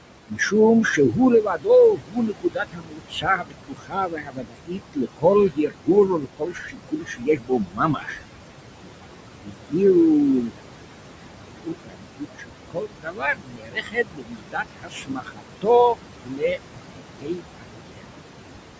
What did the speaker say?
משום שהוא לבדו הוא נקודת המוצא הבטוחה והוודאית לכל הרהור ולכל שיקול שיש בו ממש. ואילו הוודאות והאמיתות של כל דבר נערכת במידת הסמכתו לחוקי הטבע.